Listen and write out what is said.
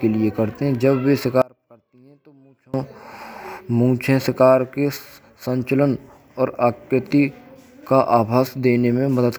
todano ya patthar